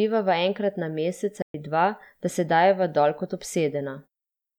dobivava enkrat na mesec ali dva, da se dajeva dol kot obsedena.